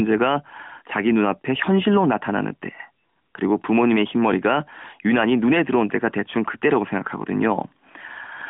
문제가 자기 눈앞에 현실로 나타나는 때 그리고 부모님의 흰머리가 유난히 눈에 들어온 때가 대충 그때라고 생각하거든요.